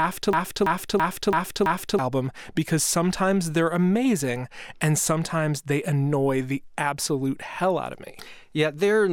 album because sometimes they're amazing and sometimes they annoy the absolute hell out of me. Yeah, they're